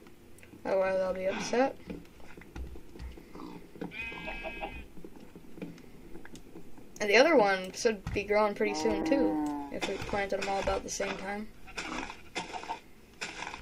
Otherwise I'll be upset. And the other one should be growing pretty soon too, if we planted them all about the same time.